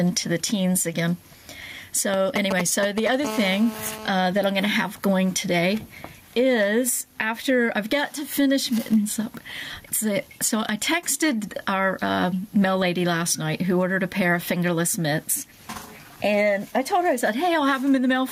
into the teens again. So anyway, so the other thing uh, that I'm going to have going today is after I've got to finish mittens up. So, I texted our uh, mail lady last night who ordered a pair of fingerless mitts, and I told her I said, "Hey, I'll have them in the mail